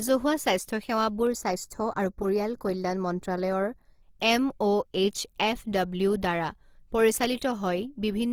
ৰাজহুৱা স্বাস্থ্য সেৱাবোৰ স্বাস্থ্য আৰু পৰিয়াল কল্যাণ মন্ত্ৰালয়ৰ M O H F W দ্বাৰা পৰিচালিত হয় বিভিন্ন